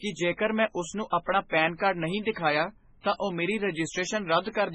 ਕਿ ਜੇਕਰ ਮੈਂ ਉਸ ਨੂੰ ਆਪਣਾ ਪੈਨ ਕਾਰਡ ਨਹੀਂ ਦਿਖਾਇਆ, ਤਾਂ ਉਹ ਮੇਰੀ ਰਜਿਸਟ੍ਰੇਸ਼ਨ ਰੱਦ ਕਰ